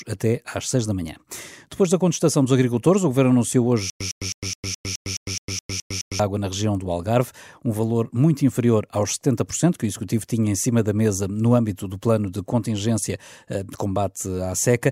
até às seis da manhã. Depois da contestação dos agricultores, o Governo anunciou hoje água na região do Algarve, um valor muito inferior aos 70% que o Executivo tinha em cima da mesa no âmbito do plano de contingência eh, de combate à seca.